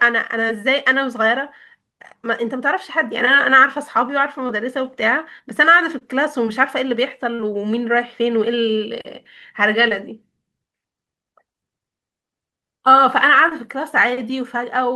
انا انا ازاي انا وصغيره ما انت ما تعرفش حد يعني انا انا عارفه اصحابي وعارفه مدرسه وبتاع بس انا قاعده في الكلاس ومش عارفه ايه اللي بيحصل ومين رايح فين وايه الهرجله دي اه فانا قاعده في الكلاس عادي وفجاه